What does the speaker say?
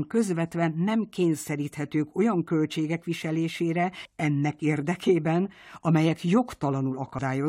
közvetven nem kényszeríthetők olyan költségek viselésére ennek érdekében, amelyek jogtalanul akadályozzák